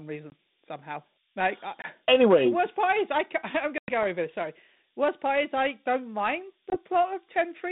reason, somehow. Like, anyway, worst part is I I'm going to go over this. Sorry, worst part is I don't mind the plot of Ten Three